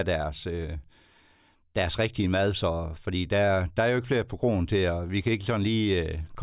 deres... Øh, deres rigtige mad, så, fordi der, der er jo ikke flere på kronen til, og vi kan ikke sådan lige øh,